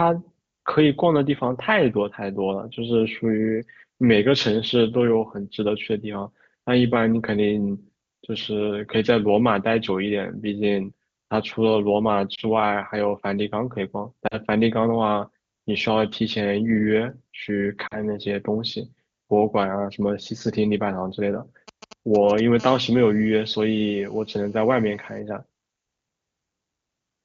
可以逛的地方太多太多了，就是属于每个城市都有很值得去的地方。那一般你肯定就是可以在罗马待久一点，毕竟它除了罗马之外还有梵蒂冈可以逛。但是梵蒂冈的话，你需要提前预约去看那些东西，博物馆啊，什么西斯廷礼拜堂之类的。我因为当时没有预约，所以我只能在外面看一下。